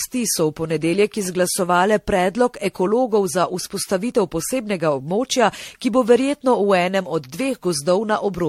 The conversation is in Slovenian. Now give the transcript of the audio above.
so v ponedeljek izglasovale predlog ekologov za vzpostavitev posebnega območja, ki bo verjetno v enem od dveh gozdov na